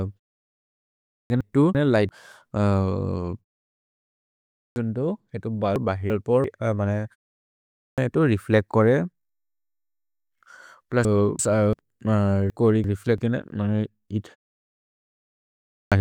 केने लिघ्त् तो जुन्तो। हेतु बल्पोर् बहे माने इतो रेफ्लेच्त् कोरे प्लुस् रेफ्लेच्त् कोरे केने इत्